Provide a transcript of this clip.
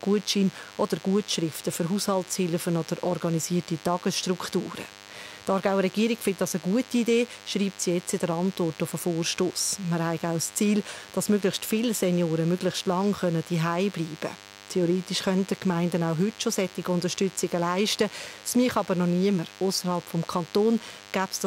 Gutschein oder Gutschriften für Haushaltshilfen oder organisierte Tagesstrukturen. Die Aargauer Regierung findet das eine gute Idee, schreibt sie jetzt in der Antwort auf den Vorstoß. Wir haben auch das Ziel, dass möglichst viele Senioren möglichst lang können die bleiben können. Theoretisch könnten Gemeinden auch heute schon solche Unterstützungen leisten. Es mich aber noch niemand. Außerhalb vom Kanton gäbe es das